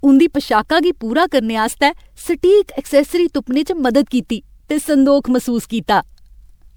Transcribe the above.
उं'दी पशाका गी पूरा करने आस्तै सटीक एक्सैस्सरी तुप्पने च मदद कीती, ते संदोख मसूस कीता।